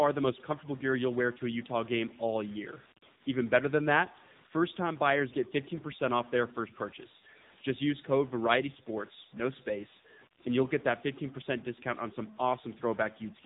the most comfortable gear you'll wear to a Utah game all year. Even better than that, first time buyers get 15% off their first purchase. Just use code Variety Sports, no space, and you'll get that 15% discount on some awesome throwback Utes